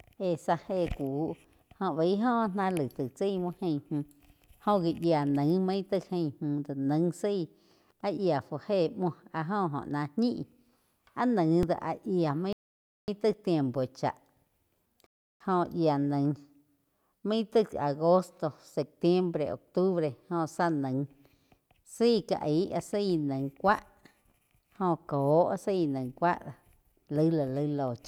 Éh zá éh ku jó bain óho náh laig taig tzaí muo jaín múh jóh gi yía naig main taig jaín múh do naig zaí áh yía fu éh múo áh jóh óh náh ñih, áh naig do áh yía maig taig tiempo cháh. Jóh yía naig main taig agosto, septiembre, octubre óh zá naíg zaí ká aig áh zaíg naíg cúah. Jó kó áh zaig naí cúah laig la laig lo